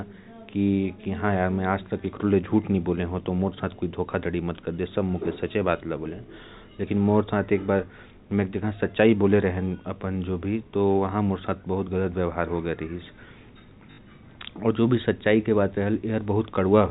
मैंने सच बोला था, तो मेरे साथ बहुत गलत व्यवहार हुआ था। लेकिन सच्चाई एक न एक दिन